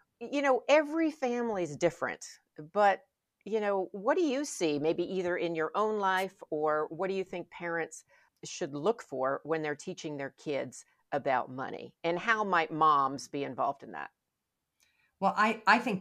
you know, every family is different, but you know, what do you see maybe either in your own life or what do you think parents should look for when they're teaching their kids about money and how might moms be involved in that? Well, I, I think